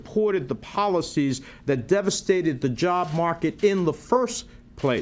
supported the policies that devastated the job market in the first